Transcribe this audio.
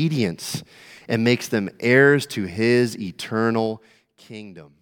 disobedience, and makes them heirs to his eternal kingdom,